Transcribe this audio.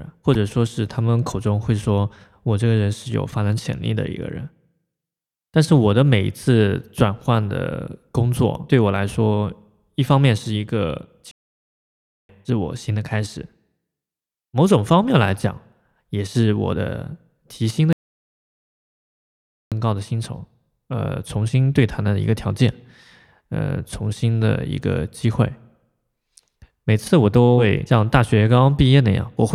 或者说是他们口中会说我这个人是有发展潜力的一个人。但是我的每一次转换的工作，对我来说，一方面是一个解是我新的开始，某种方面来讲，也是我的提薪的更高的薪酬，呃，重新对谈的一个条件。呃，重新的一个机会。每次我都会像大学刚刚毕业那样，我会